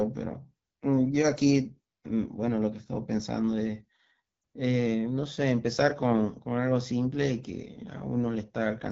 pero mm, yo aquí, mm, bueno, lo que he estado pensando es Eh, no sé, empezar con, con algo simple y que a uno le está al alcance